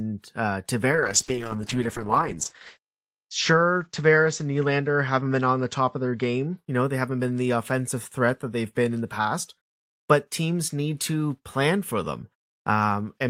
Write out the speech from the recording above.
and uh, Tavares being on the two different lines. Sure, Tavares and Nylander haven't been on the top of their game. You know, they haven't been the offensive threat that they've been in the past, but teams need to plan for them. Um, and